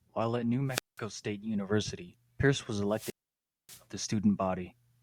While at New Mexico State University, Pearce was of the student body.